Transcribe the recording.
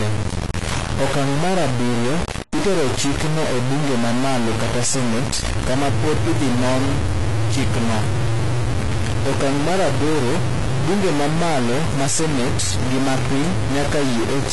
Okang' mar abiriyo, itero chikno e bunge ma malo, kata senate kama pod idhi non chikno. Okang' mar aboro, bunge ma malo ma senate, gi ma piny nyaka yie e